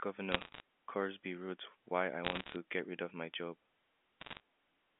Governor, Crosby wrote Why I Want to Get Rid of My Job.